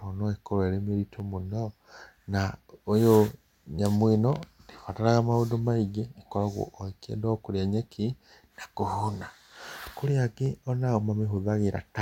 no ĩkorwo ĩ mĩritũ mũno na ũyũ, nyamũ ĩno ndĩbataraga maũndũ maingĩ ĩkoragwo o ĩkenda kũrĩa nyeki na kũhũna. Kũrĩ angĩ mamĩhũthagĩra ta